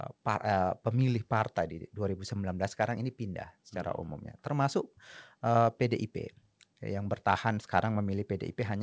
par, uh, pemilih partai di 2019 sekarang ini pindah secara mm umumnya, termasuk uh, PDIP yang bertahan sekarang memilih PDIP hanya